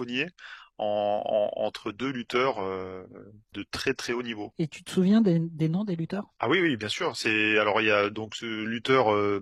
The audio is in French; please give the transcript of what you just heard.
entre deux lutteurs de très très haut niveau. Et tu te souviens des, noms des lutteurs Ah oui, oui, bien sûr. C'est alors il y a donc ce lutteur